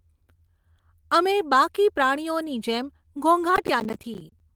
અમે બાકી પ્રાણીઓની જેમ ઘોંઘાટીયા નથી.